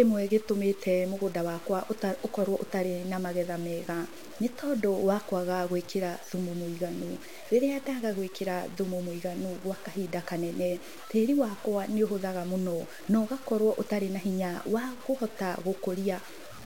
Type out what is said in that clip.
kĩmwe gĩtũmĩte mũgũnda wakwa ũkorwo ũtarĩ na magetha mega nĩtondũ wa kwaga gwĩkĩra thumu mũiganu. Rĩria daga gwĩkĩra thumu mũiganu gwa kahinda kanene tĩĩri wakwa nĩũhũthaga muno na ũgakorwo ũtarĩ na hinya wa kũhota gũkũria